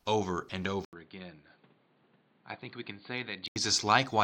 over and over again. I think we can say that Jesus likewise